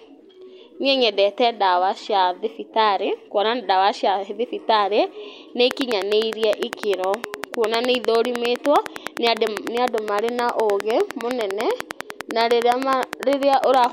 nyendete ndawa cia thibitarĩ, kuona ndawa cia thibitarĩ nĩ ikinyanĩirie ikĩro , kuona nĩ ithũrĩmĩtwo nĩ andũ mena ũgĩ mũnene , na rĩrĩa